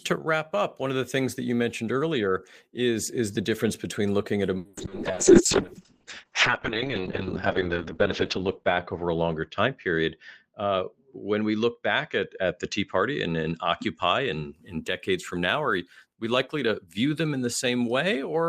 to wrap up, one of the things that you mentioned earlier is is the difference between looking at a movement as it's sort of happening and, and having the, the benefit to look back over a longer time period. Uh, when we look back at, at the Tea Party and, and Occupy and in decades from now, are we likely to view them in the same way, or